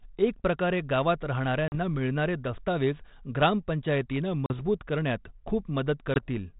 एक प्रकारे गावात राहणाऱ्यांना मिळणारे दस्तावेज़ ग्राम पंचायतीना मजबूत करण्यात खूप मदत करतील.